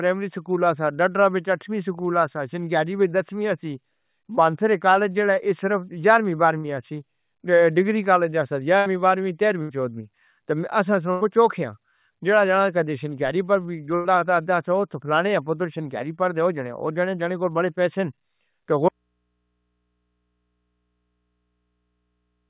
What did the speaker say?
Primary school, ڈڈرا بیچارا سکول، سنکیاری میں دسویں اسی، بانسر اکیڈمی کالج زیرہ ای سرور یار میں بارہویں-تیرہویں، چودہویں۔ تاں اصل میں منہ چوک گیا۔ زیرہ جانا کدے سنکیاری پہ وی جھول رہا۔ تاں پھر آ نہیں پُتر۔ سنکیاری پڑھتے ہو جنے۔ تے جانے-جانے کوں وڈے پیسے ہن۔